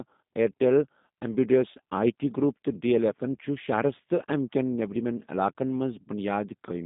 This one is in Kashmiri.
Airtel, Amadeus I T group تہٕ ڈی ایٚل ایٚفن چھِ شَہرس تہٕ اَمہِ کیٚن نیٚمرِمیٚن علاقن منٛز بُنیادٕ قٲیِم